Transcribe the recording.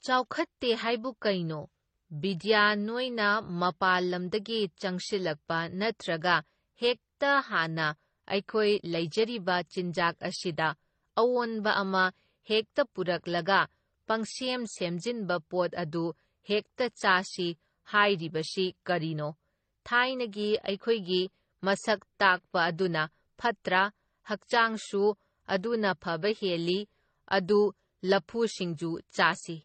ꯆꯥꯎꯈꯠꯇꯦ ꯍꯥꯏꯕꯨ ꯀꯩꯅꯣ, ꯕꯤꯗ꯭ꯌꯥ ꯅꯣꯏꯅ ꯃꯄꯥꯜꯂꯝꯗꯒꯤ ꯆꯪꯁꯤꯜꯂꯛꯄ ꯅꯠꯇ꯭ꯔꯒ ꯍꯦꯛꯇ ꯍꯥꯟꯅ ꯑꯩꯈꯣꯏ ꯂꯩꯖꯔꯤꯕ ꯆꯤꯟꯖꯥꯛ ꯑꯁꯤꯗ ꯑꯑꯣꯟꯕ ꯑꯃ ꯍꯦꯛꯇ ꯄꯨꯔꯛꯂꯒ ꯄꯪꯁꯦꯝ ꯁꯦꯝꯖꯤꯟꯕ ꯄꯣꯠ ꯑꯗꯨ ꯍꯦꯛꯇ ꯆꯥꯁꯤ ꯍꯥꯏꯔꯤꯕꯁꯤ ꯀꯔꯤꯅꯣ, ꯊꯥꯏꯅꯒꯤ ꯑꯩꯈꯣꯏꯒꯤ ꯃꯁꯛ ꯇꯥꯛꯄ ꯑꯗꯨꯅ ꯐꯠꯇ꯭ꯔꯥ ꯍꯛꯆꯥꯡꯁꯨ ꯑꯗꯨꯅ ꯐꯕ ꯍꯦꯜꯂꯤ, ꯑꯗꯨ ꯂꯐꯨ ꯁꯤꯡꯖꯨ ꯆꯥꯁꯤ꯫